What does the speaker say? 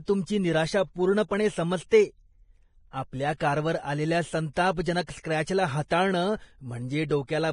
तुमची निराशा पूर्णपणे समजते. आपल्या कारवर आलेल्या संतापजनक स्क्रेपला हाताळणं म्हणजे डोक्याला